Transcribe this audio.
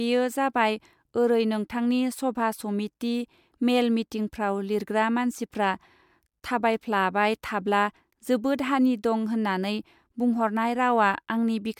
बेयो जाबाय ओरै नोंथांनि सभा समिटि मेल मिटिंफ्राव लिरग्रा मानसिफ्रा थाबायफलाबाय थाब्ला जोबोद हानि दं होननानै बुंहरनाय रावआ आंनि